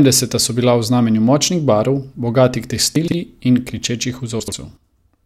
Sedemdeseta so bila v znamenju močnih barv, bogatih tekstilij in kričečih vzorcev.